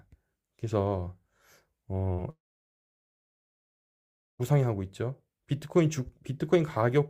그래서 어 우상이하고 있죠. 비트코인 주, 비트코인 가격과